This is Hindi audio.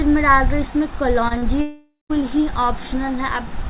मैं डाल रही हूँ इसमें कलौजी बिल्कुल ही ऑप्शनल है आप